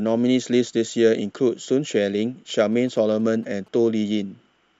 nominees' list This Year include Sun Xueling Charmaine Solomon and Toh Liying